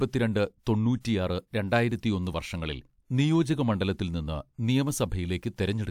എൺപത്തിരണ്ട് തൊണ്ണൂറ്റിയാറ് രണ്ടായിരത്തിയൊന്ന് വർഷങ്ങളിൽ നിയോജക മണ്ഡലത്തിൽ നിന്ന് നിയമസഭയിലേക്ക് തിരഞ്ഞെടുക്കപ്പെട്ടു